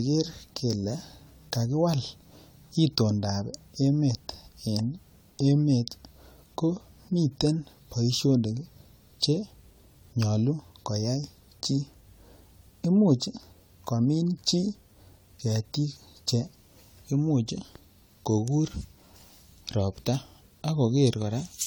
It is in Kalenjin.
keker kele kakikwal itondap emet en emet ko miten poishonik che nyalu koyai chi. Imuch komin chi ketik che imuch kokur ropta ak koker kora